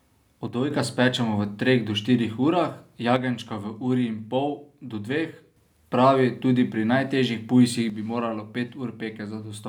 Odojka spečemo v treh do štirih urah, jagenjčka v uri in pol do dveh, pravi, tudi pri najtežjih pujsih bi moralo pet ur peke zadostovati.